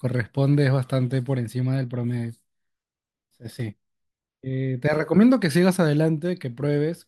corresponde es bastante por encima del promedio. O sea, Sí. Eh, te recomiendo que sigas adelante, que pruebes.